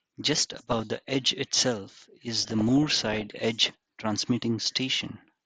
Just above the edge itself is the Moorside Edge transmitting station.